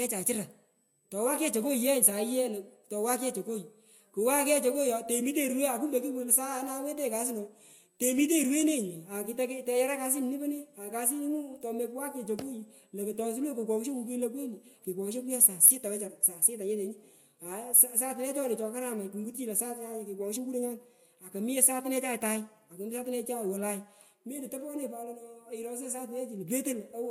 satunechai chura towak ye chokoyi saii ye lo towak ye chokoi kuwak ye chokoi tomitanyi ruwene nyu nya akiteyaranyi kasu nyini pone akasingu tomowak nye chokoyu lo tosuwirenyi lo kekwoghsho kukui kweli kekwoghsho, kukuyai saa sita wechara sa sita nyetenyi aai satine choni chokaramach kungut chi lo saanai nyakekwoghsho kukudonyan akominye satunechai atai, akomi satunechai wolai malo toponanyi lo irosenyi saa tanechi lo petoi ewo